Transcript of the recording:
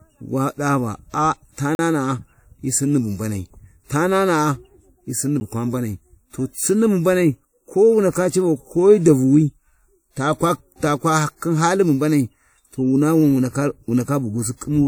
wa ɗa va, a tanana’a hyi Sinni bu mbanai, tanana’a hyi Sinni bu kwa mbaian to Sinni bu mbanai ko wu ndaka civa, ko hyi dabu ta kwa khin hali bu mbanai, to wuna wu wu ndaka bugyusi kinni